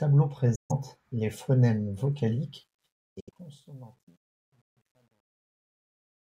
tableaux présentent les phonèmes vocaliques et consonantiques du chadong.